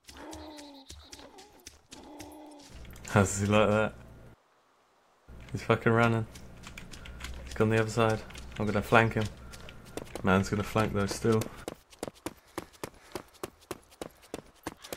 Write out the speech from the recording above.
How's he like that? He's fucking running. He's gone the other side. I'm gonna flank him. Man's gonna flank though still.